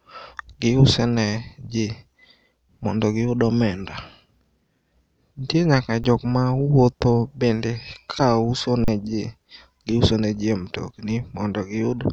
Giusone jii mondo giyud omenda. Ntie nyaka jokmawuotho bende kauso ne jii, giusone jii e mtokni mondo giyud